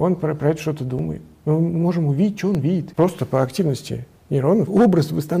Он про, про это что-то думает. Мы можем увидеть, что он видит. Просто по активности нейронов образ